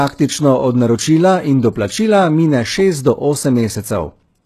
Praktično od naročila in do plačila mine šest do osem mesecev.